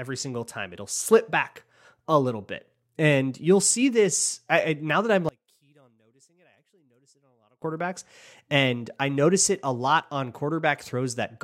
every single time. It'll slip back a little bit. And you'll see this I, I, now that I'm like keyed on noticing it. I actually notice it on a lot of quarterbacks, and I notice it a lot on quarterback throws that